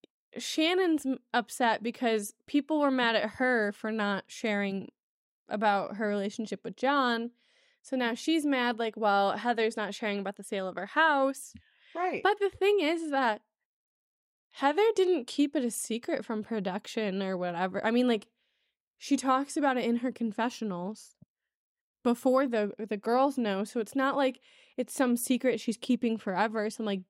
Shannon's upset because people were mad at her for not sharing about her relationship with John. So now she's mad, like, well, Heather's not sharing about the sale of her house. Right. But the thing is that Heather didn't keep it a secret from production or whatever. I mean, like, she talks about it in her confessionals before the the girls know. So it's not like it's some secret she's keeping forever, some like